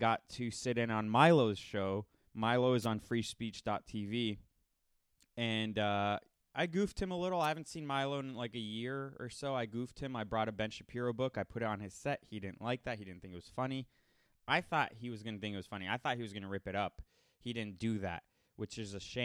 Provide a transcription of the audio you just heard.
got to sit in on milo's show milo is on freespeech.tv and uh, I goofed him a little. I haven't seen Milo in like a year or so. I goofed him. I brought a Ben Shapiro book. I put it on his set. He didn't like that. He didn't think it was funny. I thought he was going to think it was funny. I thought he was going to rip it up. He didn't do that, which is a